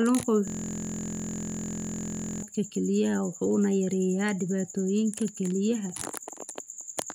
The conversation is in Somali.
Kalluunku wuxuu kelyaha wuxuuna yareeyaa dhibaatooyinka kelyaha.